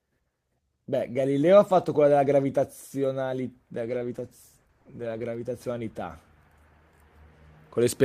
Beh, Galileo ha fatto quella della gravitazionalità. Della, gravitaz- della gravitazionalità. con